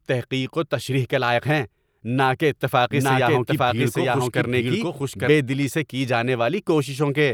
تحقیق و تشریح کے لائق ہیں، نہ کہ اتفاقی سیاحوں کی بھیڑ کو خوش کرنے کی بے دلی سے کی جانے والی کوششوں کے۔